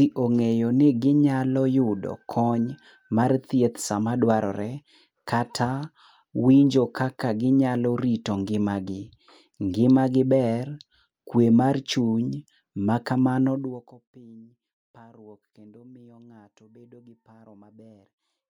ong'eyo ni ginyalo yudo kony mar thieth sama dwarore, kata winjo kaka ginyalo rito ngimagi. Ngimagi ber, kwe mar chuny makamano dwoko piny parruok kendo miyo ng'ato bedo gi paro maber